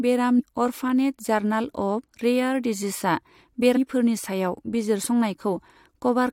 बेरामनि Orphanet journal of rare डिजिजेजआ बेरामिफोरनि सायाव बिजिरसंनायखौ क'भार